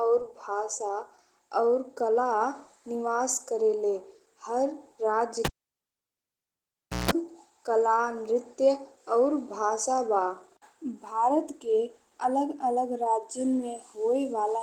और भाषा और कला निवास करेले। हर राज्य कला नृत्य और भाषा बा। भारत के अलग अलग राज्य में होए वाला